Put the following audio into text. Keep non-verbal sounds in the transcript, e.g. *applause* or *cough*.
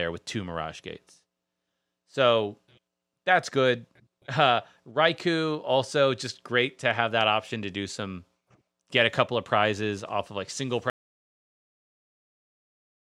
there with two Mirage Gates. So that's good. *laughs* Uh, Raikou also just great to have that option to do some get a couple of prizes off of like single prizer